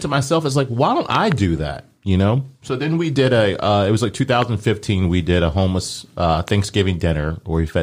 to myself, it's like, why don't I do that? you know so then we did a uh, it was like 2015 we did a homeless uh, thanksgiving dinner where we fed